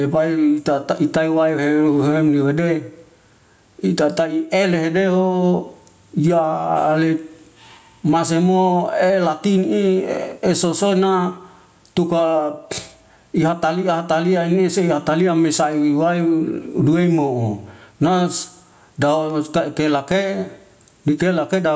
lepai itatai waihelu huemu lihude itatai ale hedeho ya ali maso elatin i esosona tuka ihatalia hatalia inise hatalia mesai wai duwe mo, na da ita ikelake nikelake dawe